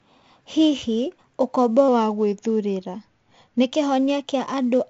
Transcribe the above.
Hihi 'ũkombo wa gwĩthuurĩra'Nĩ kĩhonia kĩa andũ